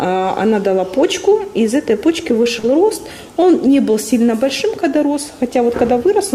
а, она дала почку, из этой почки вышел рост. Он не был сильно большим, когда рос, хотя вот когда вырос,